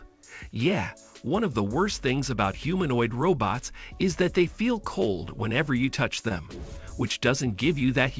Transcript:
Yeah, one of the worst things about humanoid robots is that they feel cold whenever you touch them, which doesn't give you that